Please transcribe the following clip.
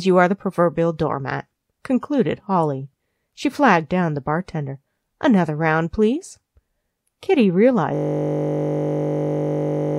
you are the proverbial doormat, concluded Holly. She flagged down the bartender. Another round, please. Kitty realized